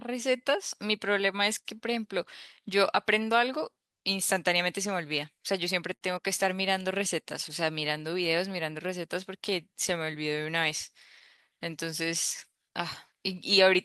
recetas. Mi problema es que, por ejemplo, yo aprendo algo, instantáneamente se me olvida. O sea, yo siempre tengo que estar mirando recetas, o sea, mirando videos, mirando recetas porque se me olvidó de una vez. Entonces, ah, y, y ahorita